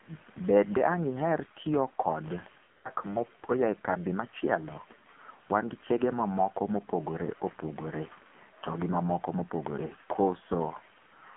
be dang iher tiyo gi chak ma oya e kambi ma chielo wan gi chege moko ma opogore opogore to gi ma moko ma opogore koso